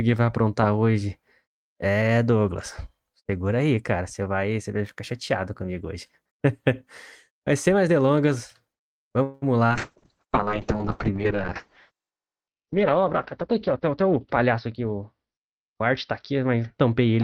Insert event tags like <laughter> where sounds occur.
o Gui vai aprontar hoje. É, Douglas, segura aí, cara. Você vai, você vai ficar chateado comigo hoje. Mas <laughs> sem mais delongas, vamos lá falar então da primeira. Primeira obra. Tá, tá aqui, ó. Até, até o palhaço aqui, o. O Art tá aqui, mas tampei ele